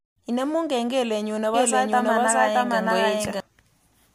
Inemu kengelenyu nebo sait taman ak aeng ngoeche